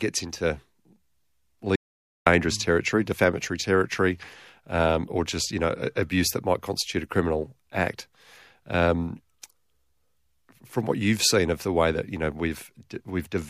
gets into legally dangerous mm. territory, defamatory territory, um, or just you know abuse that might constitute a criminal act. Um, from what you've seen of the way that you know we've we've